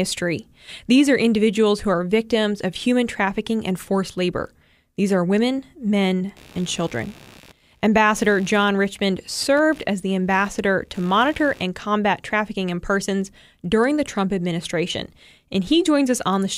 history. These are individuals who are victims of human trafficking and forced labor. These are women, men, and children. Ambassador John Richmond served as the ambassador to monitor and combat trafficking in persons during the Trump administration. And he joins us on the